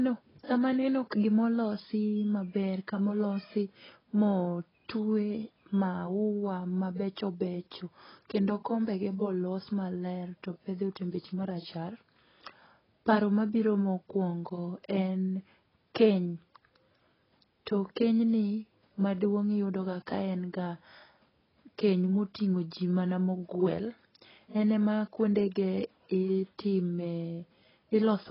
sama aneno, gima olosi maber, kama olosi ma otwe maua mabecho becho, kendo kombege be olos ma ler to opedhi otembeche ma rachar, paro mabiro mokwongo en keny. To kenyni, maduong' Iyudo ga ka en ga, keny moting'o ji mana mogwel. En ma kwondege itime, iloso